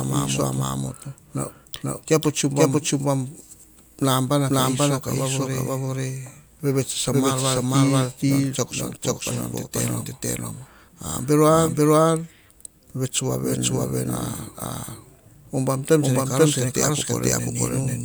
iso ama moto, kiap tsi, umbam nambana ka iso ka va vore, vevets a mar voroti tsiako so po pa na tete nom. Bero ar, vets wa ve ni, umbam taim ne karaus ka tete akuk wei nu en